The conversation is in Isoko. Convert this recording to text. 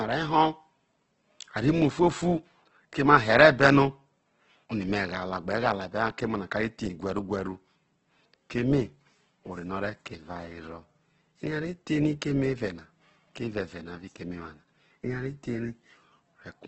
nare hoo a re mo ofuofu keme a here beno ko oni megh ghale ko a ghale ha emo na re thihi uvevu keme ore no ore ke evawero ere are thei rai emeve na keveve na kemenwu ere a re thei